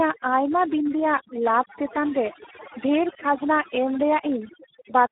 ᱤᱧᱟᱹᱜ ᱟᱭᱢᱟ ᱫᱤᱱ ᱨᱮᱭᱟᱜ ᱞᱟᱵᱷ ᱪᱮᱛᱟᱱ ᱨᱮ ᱰᱷᱮᱨ ᱠᱷᱟᱡᱽᱱᱟ ᱮᱢ ᱨᱮᱭᱟᱜ ᱤᱧ